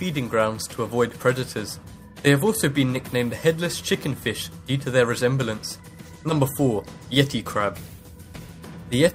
feeding grounds to avoid predators. They have also been nicknamed headless chicken fish due to their resemblance. Number 4. Yeti Crab The